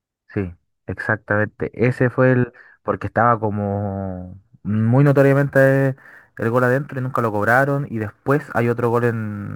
Sí, exactamente. Ese fue el, porque estaba como muy notoriamente el gol adentro y nunca lo cobraron. Y después hay otro gol en,